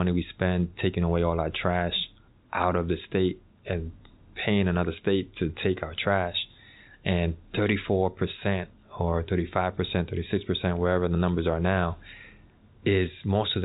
money we spend taking away all our trash out of the state and paying another state to take our trash, and 34% or 35%, 36%, wherever the numbers are now, is most of